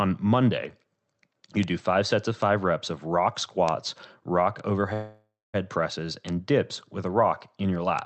On Monday, you do five sets of five reps of rock squats, rock overhead presses, and dips with a rock in your lap.